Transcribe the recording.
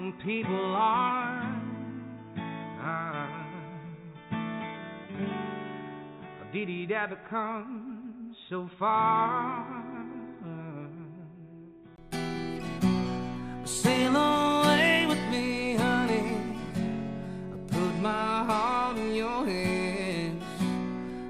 people are. are. Ah did it ever come so far? Sail away with me, honey. I put my heart in your hand.